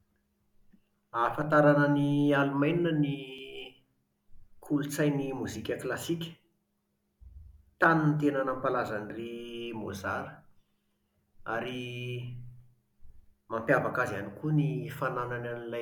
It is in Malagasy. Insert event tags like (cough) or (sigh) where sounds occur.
Ahafantarana an'i (hesitation) Alemaina ny (hesitation) kolontsain'ny mozika klasika. Tany no tena nampalaza an-dry (hesitation) Mozart, ary (hesitation) mampiavaka azy ihany koa ny fananany an'ilay